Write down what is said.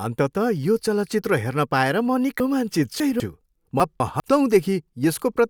अन्ततः यो चलचित्र हेर्न पाएर म निकै रोमाञ्चित छु! म हप्तौँदेखि यसको